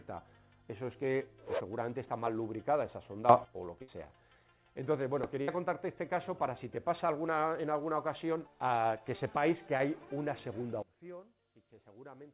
Eso es que pues, seguramente está mal lubricada esa sonda o lo que sea. Entonces, bueno, quería contarte este caso para si te pasa alguna, en alguna ocasión, que sepáis que hay una segunda opción y que seguramente es